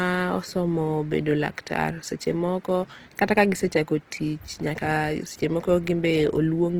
osomo bedo laktar seche moko kata ka gi sechako tich nyaka seche moko gin be oluong